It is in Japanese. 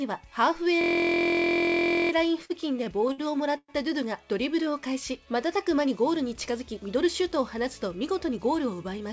際、ハーフウェイライン付近でボールをもらったドゥドゥがドリブルを開始、瞬く間にゴールに近づき、ミドルシュートを放つと見事にゴールを奪いま